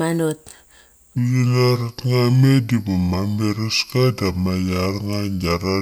not. Kuir ngina rat nga me diva ma meraska dama yar nga. Ngia